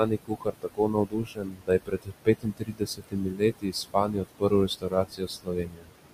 kuhar tako navdušen, da je pred petintridesetimi leti s Fani odprl restavracijo Slovenija.